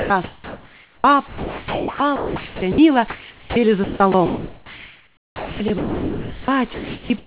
террасу. Папа, Алексей Михайлович и тетя Мила сидели за столом. На столе была белая скатерть и